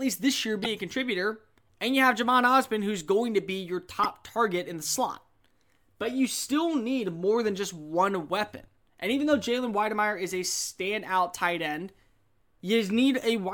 least this year be a contributor. And you have Jhamon Ausbon, who's going to be your top target in the slot. But you still need more than just one weapon. And even though Jalen Wydermyer is a standout tight end, you need a wide